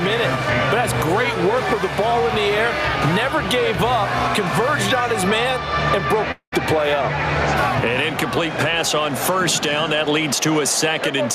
minute. But that's great work with the ball in the air. Never gave up, converged on his man, and broke the play up. An incomplete pass on first down. That leads to a second and